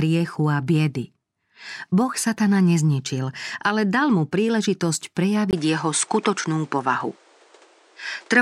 hriechu a biedy. Boh satana nezničil, ale dal mu príležitosť prejaviť jeho skutočnú povahu.